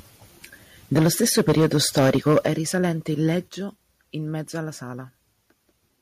Dello stesso periodo storico è risalente il leggio in mezzo alla sala.